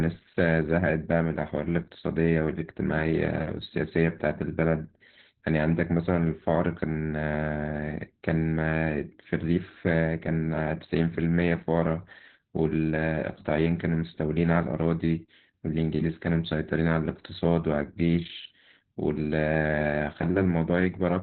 والناس آه، زهقت بقى من الأحوال الاقتصادية والاجتماعية والسياسية بتاعة البلد يعني عندك مثلا الفقر كان آه، كان ما- في الريف آه، كان تسعين في المية فقراء والإقطاعيين كانوا مستولين على الأراضي والإنجليز كانوا مسيطرين على الاقتصاد وعلى الجيش واللي خلى الموضوع يكبر